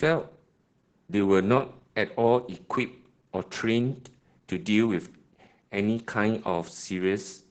felt they were not at all equipped or trained to deal with any kind of serious